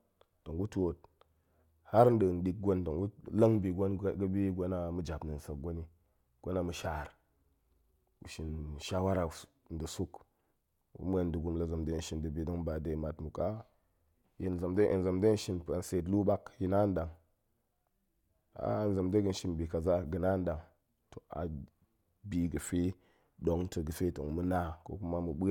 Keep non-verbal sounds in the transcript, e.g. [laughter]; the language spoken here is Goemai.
tong gu twoot har nɗin nik gwen tong gu leng bi gwen ga̱bi gwen a ma̱japneen sek gwen i. gwen a ma̱shaar. gu shin shawara nda̱ suk. gu ma̱en nda̱ gurum la zem de shin dibi tong ba de mat muk [hesitation] hen seet luu ɓak yi na an ɗang, [hesitation] hen zem de ga̱n shin bi kaza, ga̱ na an ɗang. toh a bi ga̱fe ɗong ta̱ ga̱ fe ɗong ta̱ ga̱fe tong mu na kokuma ma̱